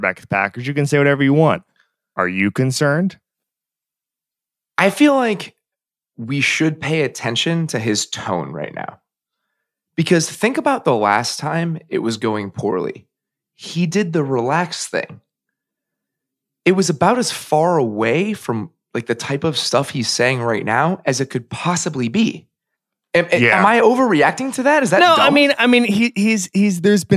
of the Packers. You can say whatever you want. Are you concerned? I feel like we should pay attention to his tone right now. Because think about the last time it was going poorly. He did the relaxed thing. It was about as far away from like the type of stuff he's saying right now as it could possibly be. Am, yeah. am I overreacting to that? Is that no? Dumb? I mean, I mean, he, he's he's. There's been